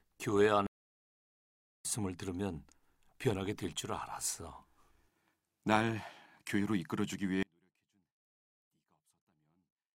교회 안에 말씀을 들으면 변하게 될 줄 알았어. 날 교회로 이끌어주기 위해